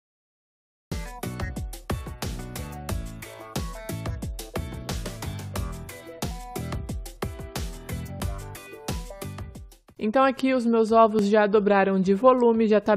Então aqui os meus ovos já dobraram de volume, já tá